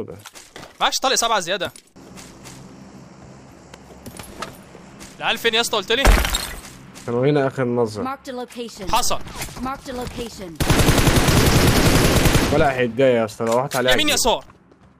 معاش طالق سبعه زياده العيال فين يا اسطى قلت لي؟ كانوا هنا اخر نظره حصل ولا هيتضايق يا اسطى لو رحت عليها يمين يسار